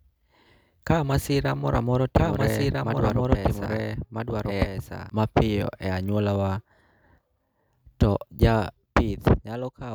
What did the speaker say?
ka masira moro amora otimore ma dwaro pesa e mapiyo e anyuolawa , to japith nyalo kawo